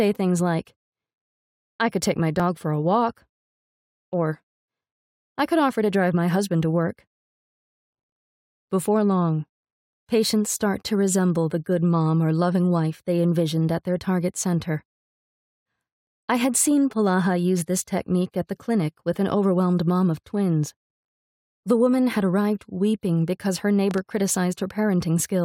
say things like, I could take my dog for a walk, or I could offer to drive my husband to work. Before long, patients start to resemble the good mom or loving wife they envisioned at their target center. I had seen Polaha use this technique at the clinic with an overwhelmed mom of twins. The woman had arrived weeping because her neighbor criticized her parenting skills,